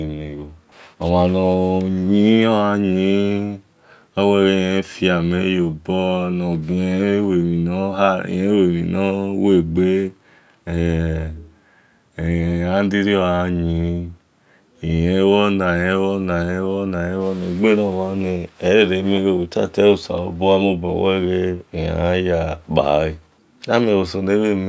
mion, omhan noyio elue mhin no use gbe iyen luo na, iyin luona egbe nomhani ere remi-igho oh without elo-salobua whe okhian yakpale amien ebho so oo ne bhe